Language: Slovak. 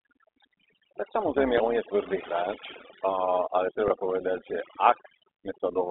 Tak samozrejme, on je tvrdý hráč, ale treba povedať, že ak sme sa